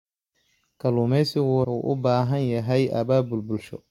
Kalluumeysigu wuxuu u baahan yahay abaabul bulsho.